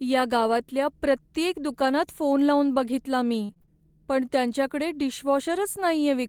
या गावातल्या प्रत्येक दुकानात फोन लावून बघितला मी, पण त्यांच्याकडे डिशवॉशरच नाहीये